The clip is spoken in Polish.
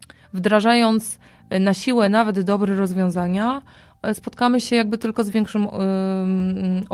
wdrażając na siłę nawet dobre rozwiązania, spotkamy się jakby tylko z większym